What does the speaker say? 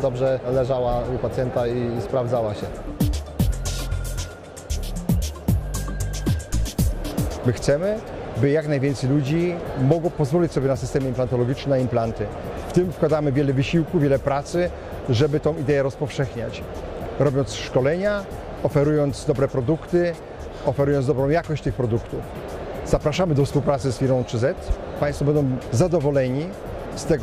dobrze leżała u pacjenta i sprawdzała się. My chcemy, by jak najwięcej ludzi mogło pozwolić sobie na systemy implantologiczne, na implanty. W tym wkładamy wiele wysiłku, wiele pracy, żeby tą ideę rozpowszechniać. Robiąc szkolenia, oferując dobre produkty, oferując dobrą jakość tych produktów. Zapraszamy do współpracy z firmą 3Z. Państwo będą zadowoleni z